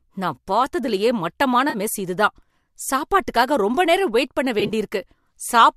நான் பாத்ததிலேயே மட்டமான மெஸ் இதுதான். சாப்பாட்டுக்காக ரொம்ப நேரம் வெயிட் பண்ண வேண்டியிருக்கு,